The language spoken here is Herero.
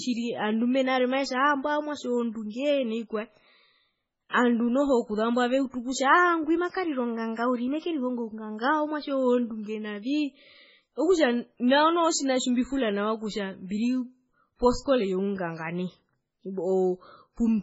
mbena imbo varwe mavetja aa mbwae omwatje wozondunge noo vikwae aandu noho kuzambo aveutu kutja ingwi makarira onganga uriri mekerihonga ounganga omwatje wozondunge navii okutja nao noho otjina tjimbifula nawa kutja mbiri poskole younganga nai oo